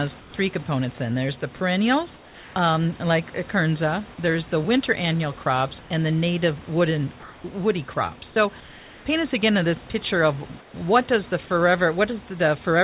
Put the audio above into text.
has three components in there's the perennials, um, like Kernza, there's the winter annual crops, and the native wooden woody crops. So, paint us again in this picture of what does the forever what does the forever